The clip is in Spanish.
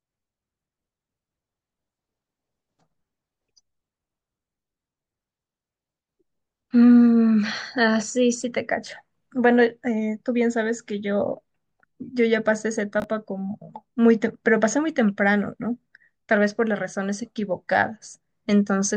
Mm, ah, sí, sí te cacho. Bueno, eh, tú bien sabes que yo, yo ya pasé esa etapa como muy, tem- pero pasé muy temprano, ¿no? Tal vez por las razones equivocadas. Entonces